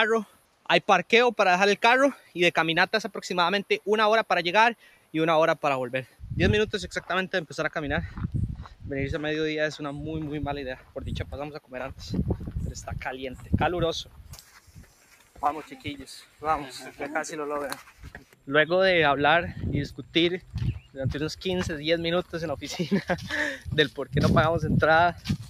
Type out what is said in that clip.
carro. Hay parqueo para dejar el carro y de caminata es aproximadamente una hora para llegar y una hora para volver. 10 minutos exactamente de empezar a caminar. Venirse a mediodía es una muy muy mala idea. Por dicha pasamos a comer antes. Pero está caliente, caluroso. Vamos chiquillos, vamos, ya casi lo logran. Luego de hablar y discutir durante unos 15, 10 minutos en la oficina del por qué no pagamos entrada,